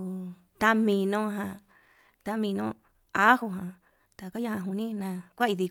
tamino ján, tamino ajó jan yakaya kuni na kuai ndiko